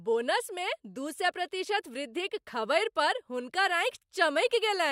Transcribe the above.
बोनसमे दू सए प्रतिशत वृद्धिक खबरि पर हुनकर आँखि चमकि गेलनि।